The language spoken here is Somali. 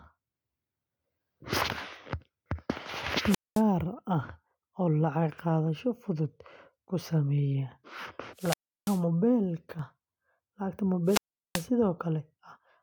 gaar ah oo lacag qaadasho fudud ku sameeya. moobilka sidoo kale ah